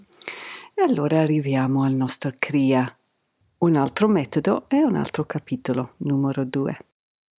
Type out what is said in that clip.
E allora arriviamo al nostro Kriya, un altro metodo è un altro capitolo, numero 2.